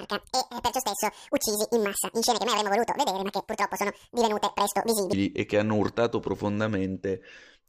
e eh, perciò stesso uccisi in massa, in scene che mai avremmo voluto vedere ma che purtroppo sono divenute presto visibili e che hanno urtato profondamente